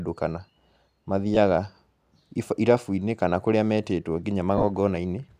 andũ kana mathiaga irabu-inĩ kana kũrĩa metĩtwo kinya magongona-inĩ,